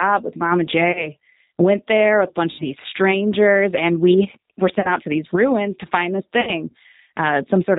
job with Mama Jay. went there with a bunch these strangers, and we were sent out to these ruins to find this thing, uh, some sort